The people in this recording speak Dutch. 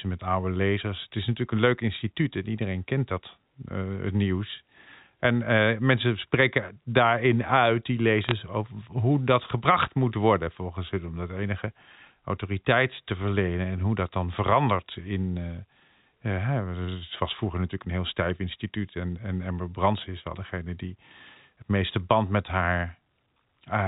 met oude lezers. Het is natuurlijk een leuk instituut en iedereen kent dat, eh, het nieuws. En mensen spreken daarin uit, die lezers, over hoe dat gebracht moet worden volgens hun. Omdat dat enige autoriteit te verlenen en hoe dat dan verandert in. Eh, eh, het was vroeger natuurlijk een heel stijf instituut. En, en Amber Brands is wel degene die het meeste band met haar